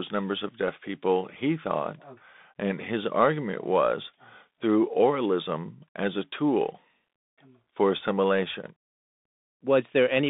numbers of deaf people, he thought, oh. and his argument was through oralism as a tool for assimilation. Was there